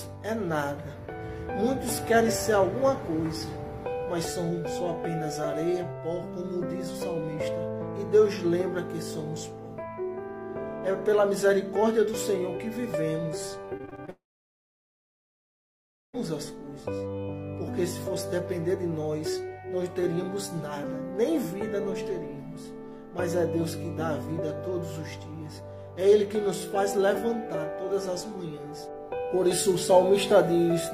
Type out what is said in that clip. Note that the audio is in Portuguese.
é nada. Muitos querem ser alguma coisa, mas são só apenas areia, pó, como diz o salmista. E Deus lembra que somos pó. É pela misericórdia do Senhor que vivemos é temos as coisas. Porque se fosse depender de nós, nós teríamos nada, nem vida nós teríamos. Mas é Deus que dá a vida todos os dias. É Ele que nos faz levantar todas as manhãs. Por isso o salmista diz